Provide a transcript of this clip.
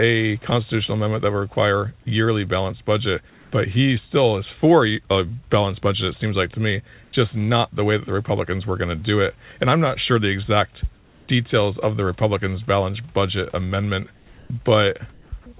a constitutional amendment that would require yearly balanced budget, but he still is for a balanced budget, it seems like to me, just not the way that the Republicans were going to do it. And I'm not sure the exact details of the Republicans' balanced budget amendment, but